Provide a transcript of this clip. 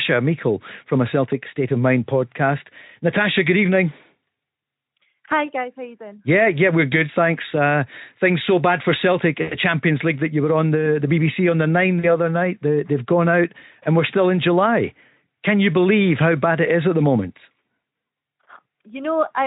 Meikle from a Celtic State of Mind podcast. Natasha, good evening. Hi guys, how you doing? Yeah, yeah, we're good, thanks. Uh, things so bad for Celtic Champions League that you were on the, the BBC on the nine the other night. they've gone out, and we're still in July. Can you believe how bad it is at the moment? You know, I